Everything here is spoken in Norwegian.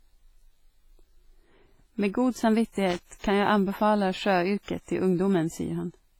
- Med god samvittighet kan jeg anbefale sjøyrket til ungdommen, sier han.